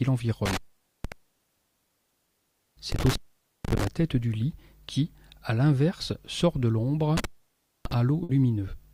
l'environne. C'est tête du lit qui, à l'inverse, sort de l'ombre halo lumineux.